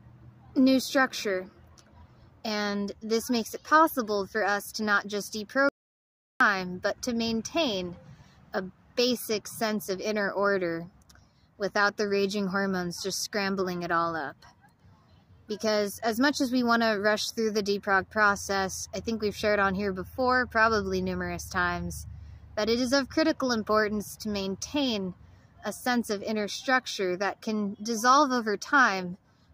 new structure. And this makes it possible for us to not just deprogram time, but to maintain a basic sense of inner order without the raging hormones just scrambling it all up because as much as we want to rush through the DPROG process, I think we've shared on here before, probably numerous times, that it is of critical importance to maintain a sense of inner structure that can dissolve over time,